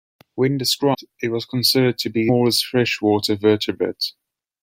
When described, it was considered to be smallest freshwater vertebrate.